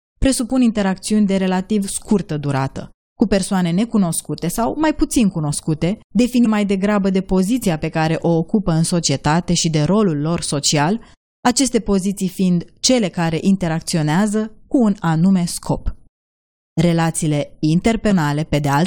presupun interacțiuni de relativ scurtă durată, cu persoane necunoscute sau mai puțin cunoscute, definite mai degrabă de poziția pe care o ocupă în societate și de rolul lor social, aceste poziții fiind cele care interacționează cu un anume scop. Relațiile interpersonale, pe de altă